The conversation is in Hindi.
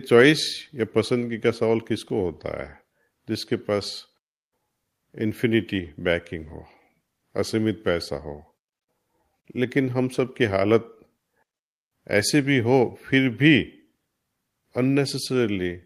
चॉइस या पसंदगी का सवाल किसको होता है जिसके पास इन्फिनिटी बैकिंग हो असीमित पैसा हो लेकिन हम सब की हालत ऐसे भी हो फिर भी अननेसेसरली